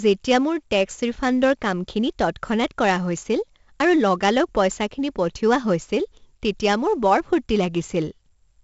যেতিয়া মোৰ টেক্স ৰিফাণ্ডৰ কামখিনি তৎক্ষণাত কৰা হৈছিল আৰু লগালগ পইচাখিনি পঠিওৱা হৈছিল তেতিয়া মোৰ বৰ ফূৰ্তি লাগিছিল।